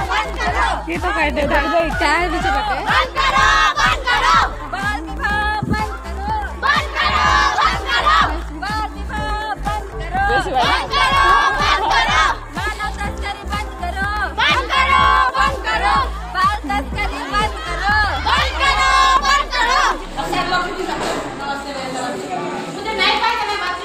बंद करो ये तो कर दे दर्द इतना है पीछे पता बंद करो बंद करो बंद करो बंद करो बंद करो बंद करो